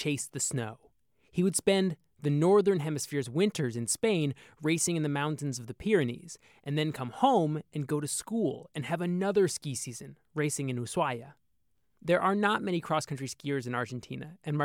chased the snow. He would spend the northern hemisphere's winters in Spain racing in the mountains of the Pyrenees, and then come home and go to school and have another ski season racing in Ushuaia. There are not many cross country skiers in Argentina, and